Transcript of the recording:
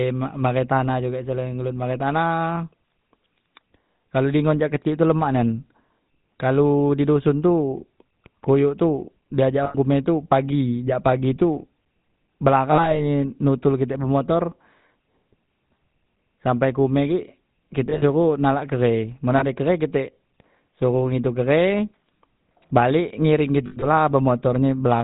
mar maretanah juge disuruh ngelut maretanah kalu dingon sejak kecik tu lemak nian kalu di doson tu koyok tu di ajak behumeh tu pagi, jak pagi tu belahai ye nutut kite bemotor sampei ke humeh gek kite suruh nalak kere, men ade kere kite suruh ngidup kere balek ngiring kite tula bemotor nye